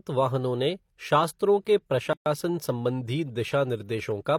सातवाहनों ने शास्त्रों के प्रशासन संबंधी दिशानिर्देशों का